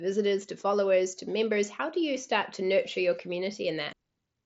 visitors, to followers, to members, how do you start to nurture your community in that?